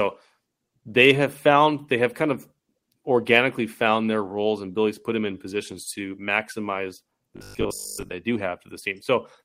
So they have found they have kind of organically found their roles, and Billy's put them in positions to maximize the skill sets that they do have to this team. So